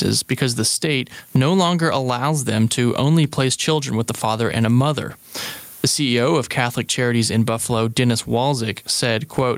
because the state no longer allows them to only place children with a father and a mother. The CEO of Catholic Charities in Buffalo, Dennis Walczyk, said, quote,